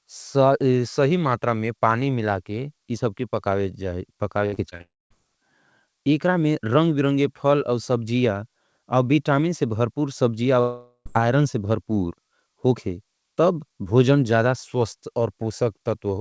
सही मात्रा में पानी मिला के इक्रा में रंग विरंगे फल और सबजीया और बीटामिन से भर्पूर सबजीया आयरन से भर्पूर होके तब भोजन जादा स्वस्त और पूसक तत्व